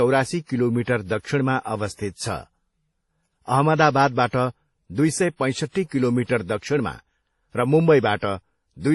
चौरासी किलोमिटर दक्षिणमा अवस्थित छ, अहमदाबादबाट दुई सय, पैसट्ठी किलोमीटर दक्षिणमा, र मुम्बईबाट दुई